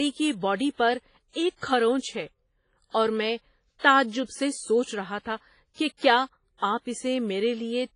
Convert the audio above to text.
کی باڈی پر ایک کھرونچ ہے، اور میں تعجب سے سوچ رہا تھا کہ کیا آپ اسے میرے لیے